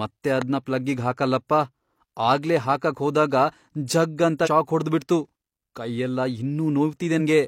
ಮತ್ತೆ ಅದ್ನ ಪ್ಲಗ್ಗಿಗ್ ಹಾಕಲ್ಲಪ, ಆಗ್ಲೇ ಹಾಕಕ್ ಹೋದಾಗ ಝಗ್ಗ್ ಅಂತ ಷಾಕ್ ಹೊಡ್ದ್ಬಿಡ್ತು, ಕೈಯೆಲ್ಲ ಇನ್ನೂ ನೋವ್ತಿದೆ ನಂಗೆ.